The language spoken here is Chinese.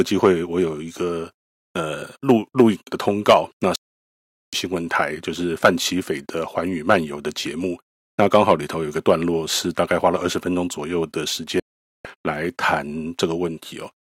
机会我有一个。呃，录录影的通告，那新闻台，就是范奇斐的《环宇漫游》的节目，那刚好里头有一个段落，是大概花了二十分钟左右的时间来谈这个问题哦。